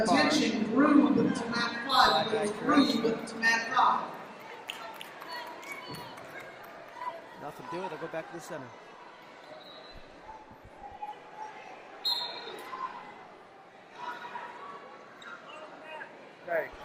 attention bar. grew 5, but it grew 5. Nothing doing, they'll go back to the center. Okay.